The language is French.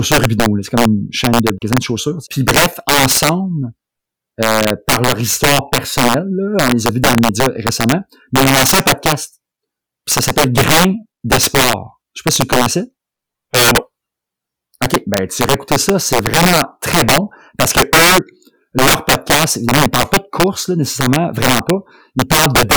chaussures Rubino. C'est comme une chaîne de de chaussures. Puis bref, ensemble, euh, par leur histoire personnelle. On les a vus dans le média récemment. Mais ils ont lancé un podcast. Ça s'appelle Grain d'espoir. Je sais pas si vous le connaissez. Euh, non. OK. Ben, tu irais écouter ça. C'est vraiment très bon parce que eux, leur podcast, évidemment, ils parlent pas de course, nécessairement. Vraiment pas. Il parle de